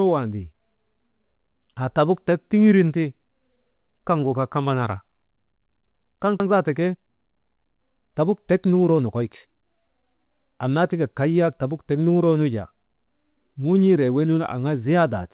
nuŋuroowandii, haa tabu tek tiŋirin ti, kaŋgu kaa kambanara, kaŋ kaŋ zaata ke tabuk tek nuŋuroo nokoy ki, annaa taka kay yaak tabuk tek nuŋuroonu jaa ŋun̰iiree weniinu aŋaa ziyaadaa